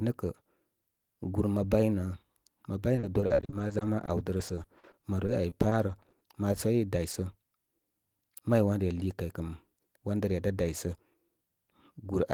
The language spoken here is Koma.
nə́ kə̇, gúr mə bay nə̀, mə bay nə̄ dor ari ma ʒa ma awdərə sə̀ maroroi áy pá rə ma sə ī daysə. May wan re lìì kə́ ày kə̀ wan da re da daysə gùr